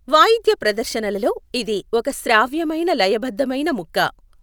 వాయిద్య ప్రదర్శనలలో, ఇది ఒక శ్రావ్యమైన లయ బద్ధమైన ముక్క .